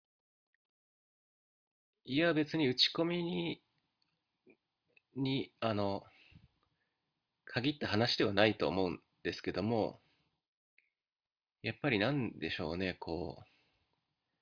いや、別に打ち込みに、に、あの、限った話ではないと思うんですけども、やっぱりなんでしょうね、こ